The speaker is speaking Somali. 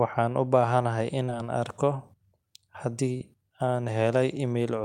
waxaan u bahanahay inaan arko haddii aan helay iimayl